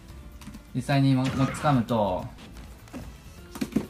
実際にもう一回掴むとこ